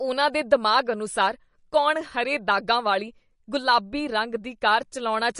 ਉਨ੍ਹਾਂ ਦੇ ਦਿਮਾਗ਼ ਅਨੁਸਾਰ ਕੌਣ ਹਰੇ ਦਾਗਾਂ ਵਾਲੀ ਗੁਲਾਬੀ ਰੰਗ ਦੀ ਕਾਰ ਚੱਲਾਉਣਾ